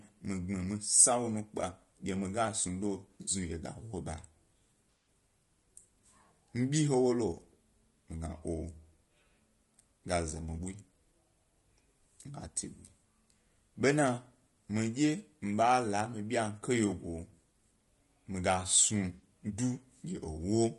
gbmi saw o nukpe, ndye mi gas nu lo dye znuwye ga wo ḃa. mi bi he wo lo mi ga ooo, ga za mu ḃu mi ga tibu, be name ḃa la emi benkye wyegu miga snu do gye wo